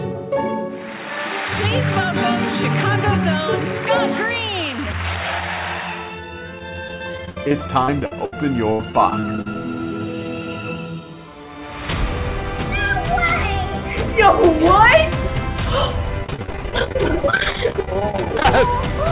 Please welcome Chicago's own Scott Green. It's time to open your box. No way! Yo, what?